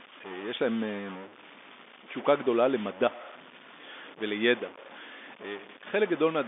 להם תשוקה גדולה למדע ולידע. חלק גדול